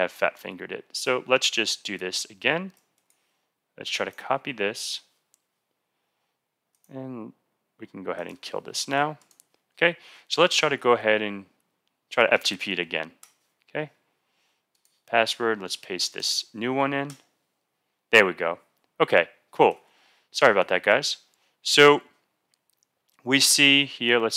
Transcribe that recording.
have fat fingered it so let's just do this again let's try to copy this and we can go ahead and kill this now. Okay, so let's try to go ahead and try to FTP it again. Okay, password, let's paste this new one in. There we go. Okay, cool. Sorry about that, guys. So we see here, let's